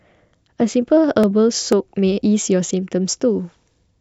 a simple herbal soak may ease your symptoms too